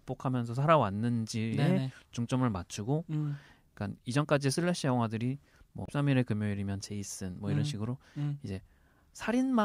극복하면서 살아왔는지에 네네. 중점을 맞추고 음. 그러니까 이전까지 슬래시 영화들이 뭐 13일의 금요일이면 제이슨 뭐 이런 음. 식으로 음. 이제 살인마가